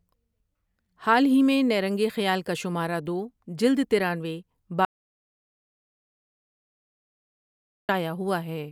حال ہی میں نیرنگ خیال کا شمارہ دو جلد ترانوے شائع ہوا ہے ۔